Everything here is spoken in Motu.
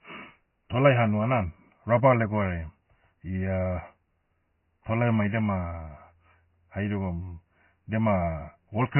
tolai hanuana an. Rabaul egouraiam. Ia, tolai ma idia ma, haidegoum, diama, volcano